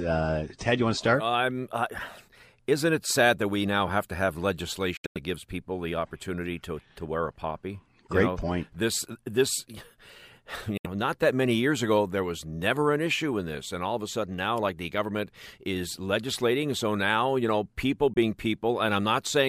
Uh, Ted, you want to start? I'm. Uh, isn't it sad that we now have to have legislation that gives people the opportunity to, to wear a poppy? Great you know, point. This this you know, not that many years ago, there was never an issue in this. And all of a sudden now, like the government is legislating. So now, you know, people being people, and I'm not saying